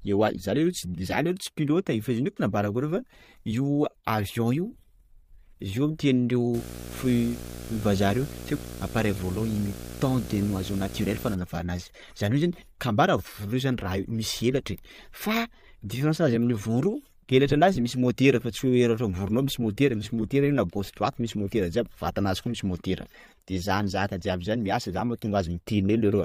Ewa za leroa, za leroa tsy pilote e! _x000D_ Fa izy io ndreka nambarako fa, io avion io, izy io amin'ny tenin-dreo vazaha reo, tsy haiko, appareil volant immitant des noiseaux naturelle fanalavana azy zany hoe zany kambara vorona io zany raha io e misy elatra e! fa différence nazy amin'io voro io, elatra nazy misy motera fa tsy hoe elatran' ny voronao misy motera, misy motera io na gauche droite misy motera jiaby vatanazy koa misy motera; de zany zaka jiaby zany miasa; zany mahatonga azy mitenona io leroa.